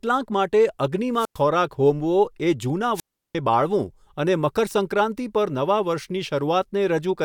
કેટલાંક માટે અગ્નિમાં ખોરાક હોમવો એ જૂના બાળવું અને મકર સંક્રાતિ પર નવા વર્ષની શરૂઆતને રજૂ